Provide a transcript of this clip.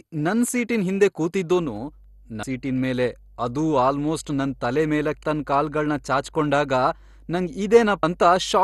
ನನ್ ಸೀಟಿನ್ ಹಿಂದೆ ಕೂತಿದ್ದೋನು ನನ್ ಸೀಟಿನ್ ಮೇಲೆ ಅದೂ ಆಲ್ಮೋಸ್ಟ್ ನನ್ ತಲೆ ಮೇಲಕ್ಕೇ ತನ್ ಕಾಲ್ಗಳ್ನ ಚಾಚ್ಕೊಂಡಾಗ ನಂಗ್ ಇದೇನಪ್ಪಾ ಅಂತ